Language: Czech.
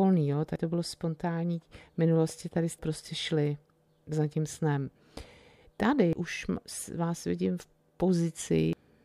volný, jo? tady to bylo spontánní, v minulosti tady jste prostě šli za tím snem. Tady už vás vidím v pozici,